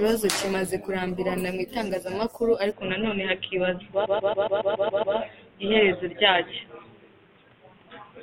Ikibazo kimaze kurambirana mu itangazamakuru ariko nanone hakibazwa iherezo ryacyo.